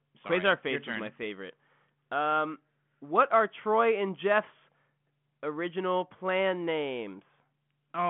it. Sorry. Quasar face is my favorite. Um, what are Troy and Jeff's original plan names? Oh